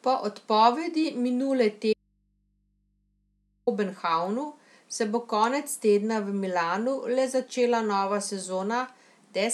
Po odpovedi minule Kobenhavnu se bo konec tedna v Milanu le začela nova sezona